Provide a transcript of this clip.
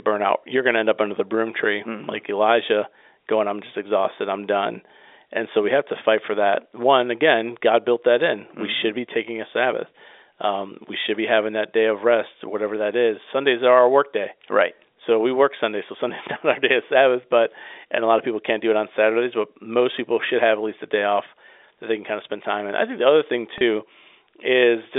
get burnt out. You're going to end up under the broom tree mm-hmm. like Elijah, going, "I'm just exhausted. I'm done." And so we have to fight for that. One, again, God built that in. We mm-hmm. should be taking a Sabbath. Um, we should be having that day of rest, whatever that is. Sundays are our work day. Right. So we work Sunday. So Sunday's not our day of Sabbath, but, and a lot of people can't do it on Saturdays, but most people should have at least a day off that they can kind of spend time in. I think the other thing too is